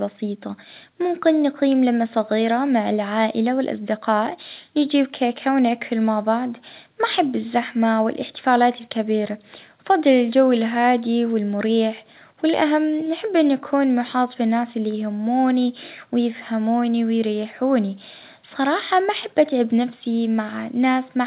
بسيطة هيكى لمة صغيرة مع اللي نحبهم هكيكا زينة شوية هدايا وضحك وموسيقى اه باش الجو يكون